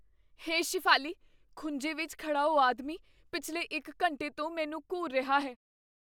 ਹੇ ਸ਼ੇਫਾਲੀ, ਖੂੰਜੇ ਵਿੱਚ ਖੜ੍ਹਾ ਉਹ ਆਦਮੀ ਪਿਛਲੇ ਇੱਕ ਘੰਟੇ ਤੋਂ ਮੈਨੂੰ ਘੂਰ ਰਿਹਾ ਹੈ।